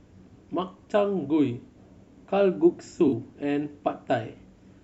Makchang Gui Kalguksu and Pad Thai